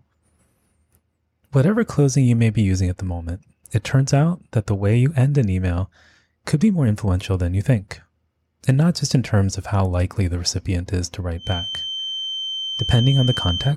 Whatever closing you may be using at the moment, it turns out that the way you end an email could be more influential than you think, and not just in terms of how likely the recipient is to write back. Depending on the context,